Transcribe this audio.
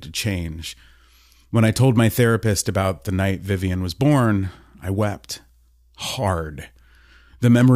to change. When I told my therapist about the night Vivian was born, I wept hard. The memory